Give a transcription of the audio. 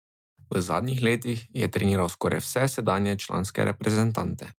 V zadnjih letih je treniral skoraj vse sedanje članske reprezentante.